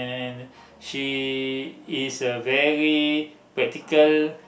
and she is a very practical